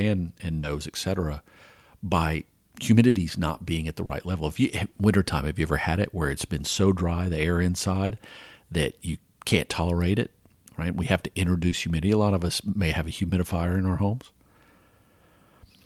and and nose etc by humidity's not being at the right level if you wintertime have you ever had it where it's been so dry the air inside that you can't tolerate it right we have to introduce humidity a lot of us may have a humidifier in our homes